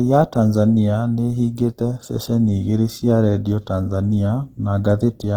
ya Tanzania nĩĩhingĩte ceceni igĩrĩ cia radio Tanzania na ngathĩti ya